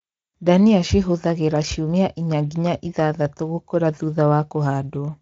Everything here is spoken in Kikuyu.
Ndania cihũthagĩra ciumia inya nginya ithathatũ gũkũra thutha wa kũhandwo